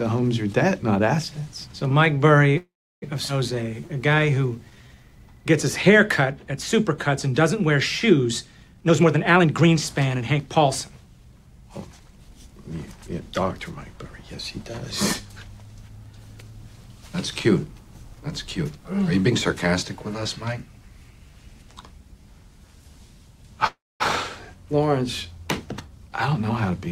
the homes are debt, not assets. So, Mike Burry of San Jose, a guy who gets his hair cut at Supercuts and doesn't wear shoes knows more than Alan Greenspan and Hank Paulson. Oh, yeah, yeah, Dr. Minebury, yes, he does. That's cute. That's cute. Are you being sarcastic with us, Mike? Lawrence, I don't know how to be